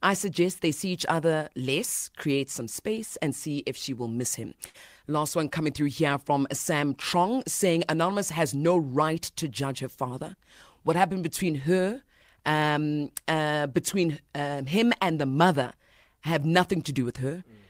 I suggest they see each other less, create some space, and see if she will miss him. Last one coming through here from Sam Trong saying Anonymous has no right to judge her father. What happened between her, um, uh, between uh, him and the mother, have nothing to do with her.